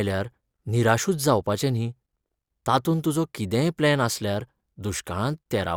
आयल्यार निराशूच जावपाचें न्ही, तातूंत तुजो कितेंय प्लॅन आसल्यार दुश्काळांत तेरावो